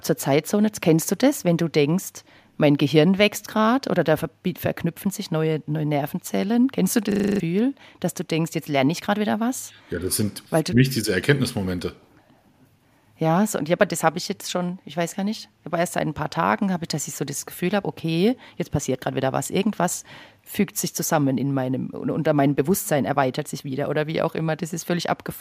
zur Zeit so jetzt Kennst du das, wenn du denkst, mein Gehirn wächst gerade oder da ver verknüpfen sich neue, neue Nervenzellen? Kennst du das Gefühl, dass du denkst, jetzt lerne ich gerade wieder was? Ja, das sind Weil für mich diese Erkenntnismomente. Ja, so, und ja, aber das habe ich jetzt schon, ich weiß gar nicht, aber erst seit ein paar Tagen habe ich, dass ich so das Gefühl habe, okay, jetzt passiert gerade wieder was. Irgendwas fügt sich zusammen in meinem, unter meinem Bewusstsein erweitert sich wieder oder wie auch immer. Das ist völlig abgefahren.